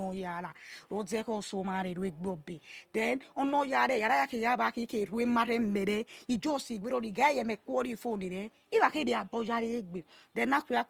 nor yara ruzeh khwo otso ma re ru egbe obe then onor oyara hakhe ra wa khi ru emaremeh reh he jusi weghiori ghariyemeh quari phoni reh he kha khe re abi or yare egbe then akwe akhwe